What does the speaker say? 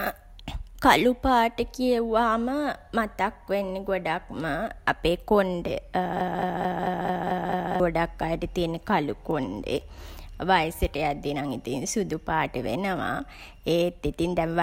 කළු පාට කිව්වහම මතක් වෙන්නේ ගොඩක්ම අපේ කොණ්ඩෙ. ගොඩක් අයට තියෙන්නේ කළු කොණ්ඩේ. වයසට යද්දී නම් ඉතින් සුදු පාට වෙනවා. ඒත් ඉතින් දැන්